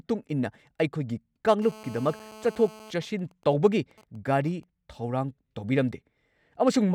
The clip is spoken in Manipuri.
ꯃꯇꯨꯡ ꯏꯟꯅ ꯑꯩꯈꯣꯏꯒꯤ ꯀꯥꯡꯂꯨꯞꯀꯤꯗꯃꯛ ꯆꯠꯊꯣꯛ-ꯆꯠꯁꯤꯟ ꯇꯧꯕꯒꯤ ꯒꯥꯔꯤ ꯊꯧꯔꯥꯡ ꯇꯧꯕꯤꯔꯝꯗꯦ ꯑꯃꯁꯨꯡ